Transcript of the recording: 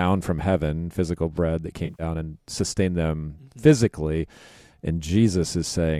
down from heaven, physical bread that came down and sustained them mm-hmm. physically. And Jesus is saying,